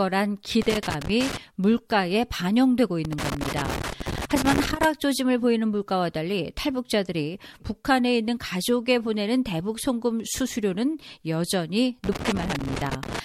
거란 기대감이 물가에 반영되고 있는 겁니다. 하지만 하락 조짐을 보이는 물가와 달리 탈북자들이 북한에 있는 가족에 보내는 대북 송금 수수료는 여전히 높기만 합니다.